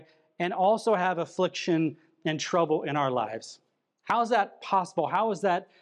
and also have affliction and trouble in our lives? How is that possible? How is that